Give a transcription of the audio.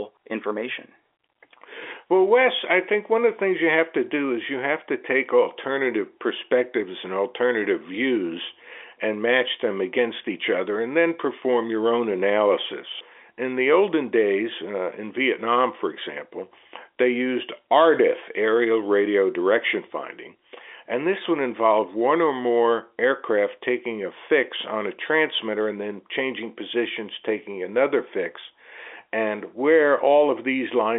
information? Well, Wes, I think one of the things you have to do is you have to take alternative perspectives and alternative views and match them against each other and then perform your own analysis. In the olden days, uh, in Vietnam, for example, they used RDIF, aerial radio direction finding, and this would involve one or more aircraft taking a fix on a transmitter and then changing positions, taking another fix. And where all of these lines